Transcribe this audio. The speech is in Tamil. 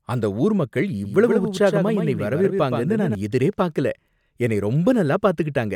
அந்த ஊர் மக்கள் இவ்வளவு உற்சாகமா என்னை வரவேற்பாங்கன்னு நான் எதிரே பாக்கல, என்னை ரொம்ப நல்லா பார்த்துக்கிட்டாங்க